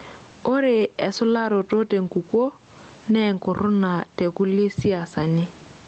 Ore esularoto tenkukuo naa enkuruna tekulie siasani.